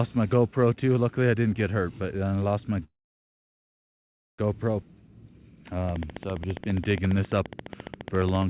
Lost my GoPro too. Luckily I didn't get hurt, but I uh, lost my GoPro. Um, so I've just been digging this up for a long time. oh gosh.